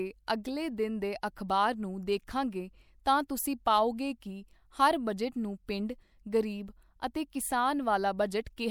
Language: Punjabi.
ਅਗਲੇ ਦਿਨ ਦੇ ਅਖ਼ਬਾਰ ਨੂੰ ਦੇਖਾਂਗੇ ਤਾਂ ਤੁਸੀਂ ਪਾਓਗੇ ਕਿ ਹਰ ਬਜਟ ਨੂੰ ਪਿੰਡ, ਗ਼ਰੀਬ ਅਤੇ ਕਿਸਾਨ ਵਾਲਾ ਬਜਟ ਕਿਹਾ